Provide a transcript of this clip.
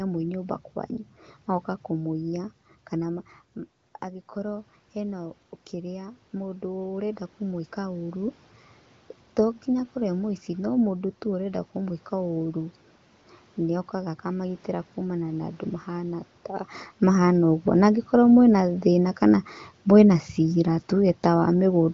mwĩ nyũmba kwanyu. Magoka kumũiya. Kana angĩkorwo hena, kĩrĩa, mũndũ ũrenda kũmwĩka ũru. To nginya akorwo e muici no mũndũ tu ũrenda kũmwĩka ũru, nĩ okaga akamagĩtĩra kumana na andũ mahana ũguo. Na angĩkorwo mwĩna thĩna kana mwina ciira, tuge ta wa mĩgũnda